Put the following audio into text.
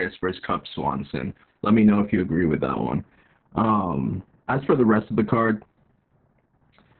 versus Cub Swanson. Let me know if you agree with that one. Um, as for the rest of the card,